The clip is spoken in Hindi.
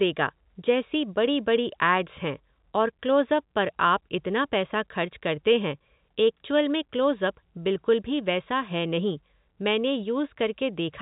देगा' जैसी बड़ी बड़ी एैड्स हैं और क्लोज़ अप पर आप इतना पैसा खर्च करते हैं एक्चुअल में क्लोज़ अप बिल्कुल भी वैसा है नहीं, मैंने यूज़ करके देखा